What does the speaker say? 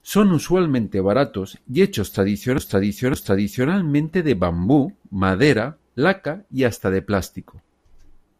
Son usualmente baratos y hechos tradicionalmente de bambú, madera, laca, y hasta de plástico.